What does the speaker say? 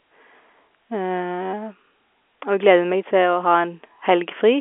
Og jeg gleder meg til å ha en helg fri.